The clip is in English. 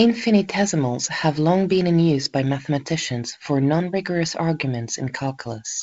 Infinitesimals have long been in use by mathematicians for non-rigorous arguments in calculus.